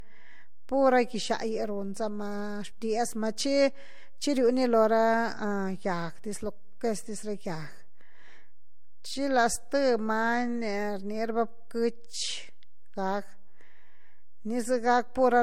pur ra gyxá gy ru nzama xbtiez ma, tchi-tchi riu ni lo ra gyag diz, lo que es dis ra gyag. Tchi la zth many ni rnii raba bquïtx gag ni zega pur ra